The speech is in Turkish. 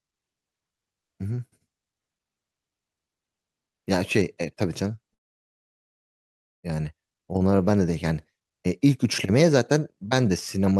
hı hı. Ya şey e, tabii canım yani onlara ben de de yani e, ilk üçlemeye zaten ben de sinemada